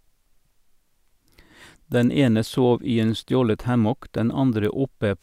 Den ene sov i en stjålet hammock, den andre oppe